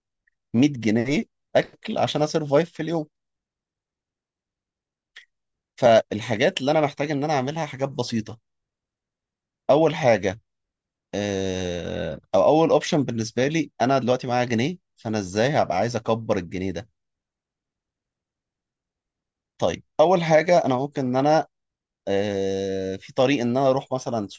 100 جنيه اكل عشان اسرفايف في اليوم فالحاجات اللي انا محتاج ان انا اعملها حاجات بسيطه اول حاجه آه، او اول اوبشن بالنسبه لي انا دلوقتي معايا جنيه فانا ازاي هبقى عايز اكبر الجنيه ده طيب اول حاجه انا ممكن ان انا آه، في طريق ان انا اروح مثلا